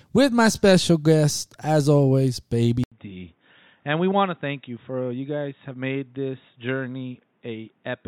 With my special guest, as always, Baby D. And we want to thank you for you guys have made this journey a epic